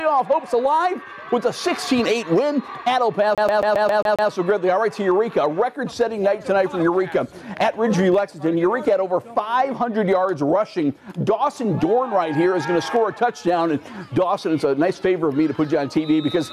playoff hopes alive. With a 16-8 win at El Paso Gridley. All right, to Eureka. A record-setting night tonight for Eureka at Ridgeview Lexington. Eureka had over 500 yards rushing. Dawson Dorn right here is going to score a touchdown. And Dawson, it's a nice favor of me to put you on TV because